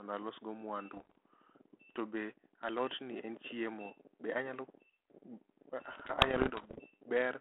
mondo alos go mwandu. Be alot gi en chiemo. Be anyalo yudo ber